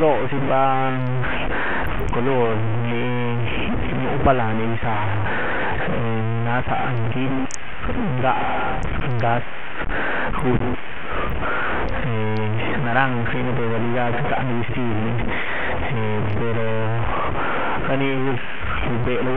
dózi pa colory ni nupá laáni diza, ni na za nquítz, n'gá, ngáz, gút'z, eh naranj rniën per beliga rcá ni dizhtilly ni, eh pero ra nidiz be be